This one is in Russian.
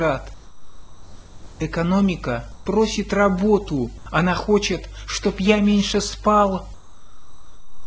Экономика просит работу, она хочет, чтоб я меньше спал,